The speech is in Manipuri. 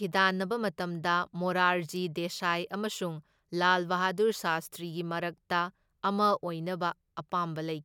ꯍꯤꯗꯥꯟꯅꯕ ꯃꯇꯝꯗ ꯃꯣꯔꯥꯔꯖꯤ ꯗꯦꯁꯥꯏ ꯑꯃꯁꯨꯡ ꯂꯥꯜ ꯕꯍꯥꯗꯨꯔ ꯁꯥꯁꯇ꯭ꯔꯤꯒꯤ ꯃꯔꯛꯇ ꯑꯃ ꯑꯣꯏꯅꯕ ꯑꯄꯥꯝꯕ ꯂꯩꯈꯤ꯫